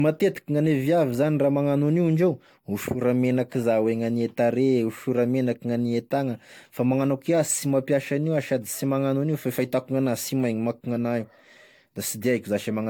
matetiky gn'ane viavy zany raha magnano an'io ndreo osora-menaky zà oe gn'ane tarehy osora-menaky gn'ane tagna, fa magnano akô ià sy mampiasa an'io ah sady sy magnano an'io fa e fahitako gn'anah sy maigny mako gn'anah io, da tsy de haiko zasy e